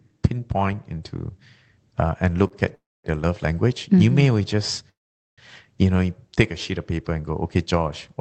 pinpoint into uh, and look at their love language, mm-hmm. you may well just, you know, take a sheet of paper and go, okay, Josh,